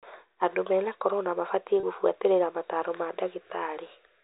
Andũ mena corona mabatie gũbuatĩrira motaro ma ndagĩtari.